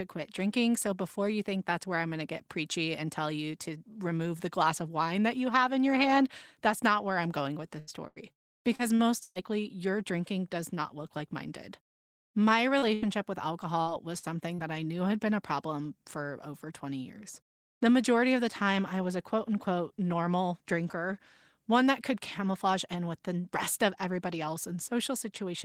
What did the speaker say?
quit drinking. So before you think that's where I'm going to get preachy and tell you to remove the glass of wine that you have in your hand, that's not where I'm going with this story. Because most likely your drinking does not look like mine did. My relationship with alcohol was something that I knew had been a problem for over 20 years. The majority of the time, I was a quote unquote normal drinker one that could camouflage in with the rest of everybody else in social situations.